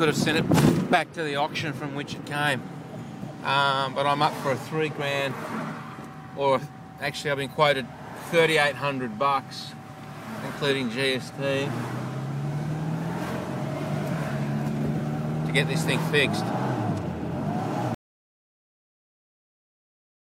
could have sent it back to the auction from which it came. Um, but I'm up for a three grand, or actually I've been quoted 3,800 bucks, including GST, to get this thing fixed. driving